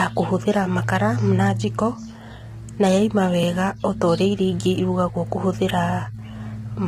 kũhũthĩra makara na jiko na yauma wega ota ũrĩa irio ingĩ irugagwo kũhũthĩra